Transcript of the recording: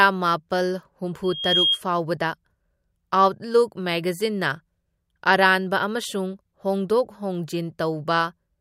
ꯇꯔꯥꯃꯥꯄꯜ ꯍꯨꯝꯐꯨꯇꯔꯨꯛ ꯐꯥꯎꯕꯗ, ꯑꯥꯎꯠꯂꯨꯛ ꯃꯦꯒꯖꯤꯟꯅ ꯑꯔꯥꯟꯕ ꯑꯃꯁꯨꯡ ꯍꯣꯡꯗꯣꯛ ꯍꯣꯡꯖꯤꯟ ꯇꯧꯕ